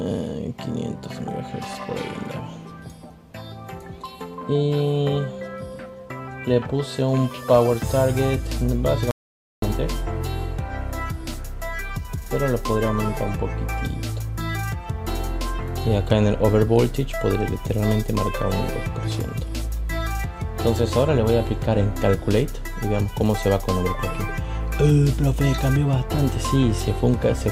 eh, MHz por ahí Y le puse un power target, básicamente aumenté. Pero lo podría aumentar un poquitito. Y acá en el over voltage podría literalmente marcar un 2%. Entonces ahora le voy a aplicar en calculate y veamos cómo se va con el overclocking. Eh, profe, cambió bastante, sí, se fue, se